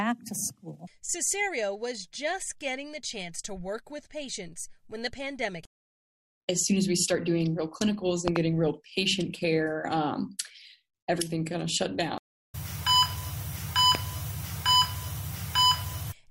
back to school? Cesario was just getting the chance to work with patients when the pandemic As soon as we start doing real clinicals and getting real patient care, um, everything kind of shut down.